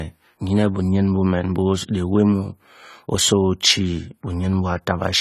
unyi ne bungu nbu' mén nbu' osowo o-chi mu atabashi